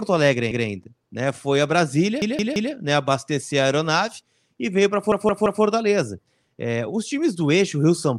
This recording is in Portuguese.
Porto Alegre ainda. Né? Foi a Brasília, né? abastecer a aeronave e veio para Fortaleza. É, os times do eixo Rio-São